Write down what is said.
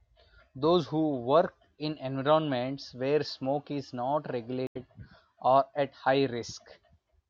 Those who work in environments where smoke is not regulated are at higher risk.